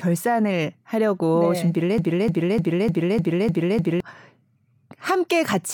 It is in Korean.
결산을 하려고 네. 준비를 함께 같이